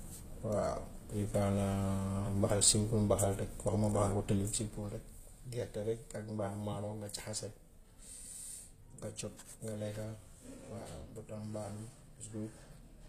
Waa prefer naa mbaxal simple, mbaxal rek, waxuma mbaxal bu tilim, simple rek, gerte rek ak mbaa maalo nga jaxase, nga coob nga lekka. waaw boobu tam baax na is good.